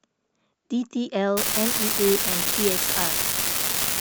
D T L N E A and P S I